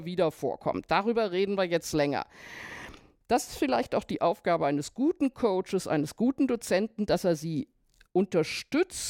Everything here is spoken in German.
wieder vorkommt. Darüber reden wir jetzt länger. Das ist vielleicht auch die Aufgabe eines guten Coaches, eines guten Dozenten, dass er sie unterstützt